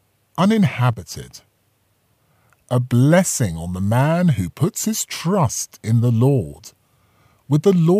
uninhabited. A blessing on the man who puts his trust in the Lord. With the Lord